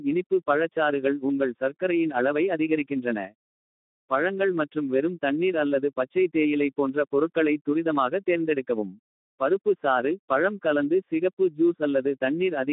இனிப்பு பழச். சாறுகள் உங்கள் சர்க்கரையின் அளவை அதிகரிக்கின்றன. பழங்கள் மற்றும் வெறும் தண்ணீர் அல்லது பச்சை தேயிலை. போன்ற பொருட்களை துரிதமாக தேர்ந்தெடுக்கவும். பருப்பு சாறு பழம் கலந்து சிகப்பு ஜூஸ் அல்லது. தண்ணீர்